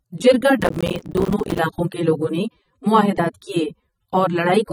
جرگہ ڈب میں دونوں علاقوں کہ لوگوں نے معاہدات کیے اور لڑائی